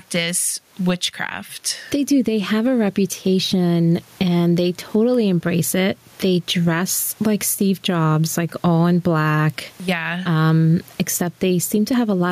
practice witchcraft. They do. They have a reputation and they totally embrace it. They dress like Steve Jobs, like all in black. Yeah. Um, except they seem to have a lot